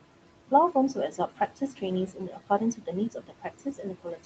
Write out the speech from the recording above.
law firms will absorb practice trainees in accordance with the needs of their practice and the quality of the